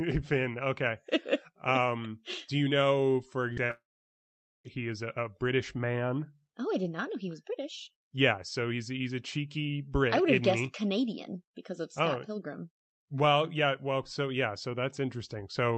Finn. Okay. Um, do you know, for example, he is a, a, British man? Oh, I did not know he was British. Yeah, so he's he's a cheeky Brit. I would have guessed he? Canadian because of Scott oh. Pilgrim. Well, yeah, well, so yeah, so that's interesting. So,